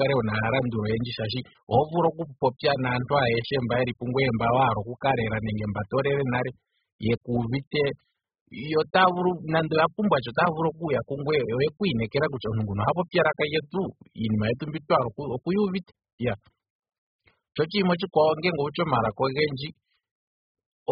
kale wuna aalanduli oyendji shaashi oho huvulu oku popya naantu oyeshe mba yeli pungweye, mboka waala oku kalela nenge mba to lele nale, yekuuvite, yo ngele oya pumbwatsha otaa vulu okuya kungweye, yo otaa vulu kutya omuntu nguno oha popi elaka lyetu oku yuuvite, tsho otshiima otshikwawo ngeenge owutshi omalaka ogendji